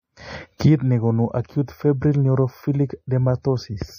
Kiit negonu acute febrile neutrophilic dermatosis